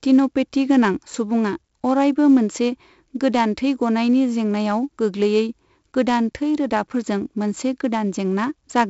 Retinopathy गोनां सुबुंआ अरायबो मोनसे गोदान थै गनायनि जेंनायाव गोग्लैयै, गोदान थै रोदाफोरजों मोनसे गोदान जेंना जागोन।